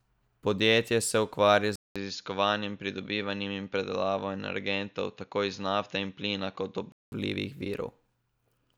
Podjetje se ukvarja z raziskovanjem, pridobivanjem in predelavo energentov, tako iz nafte in plina kot obnovljivih virov.